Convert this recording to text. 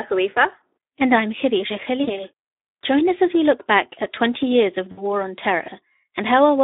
Khalifa. And I'm Khadija Khalil. Join us as we look back at 20 years of on terror and how our